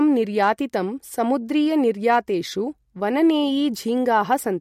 निर्यातितं समुद्रीयनिर्यातेषु वननेई झींगाः सन्ति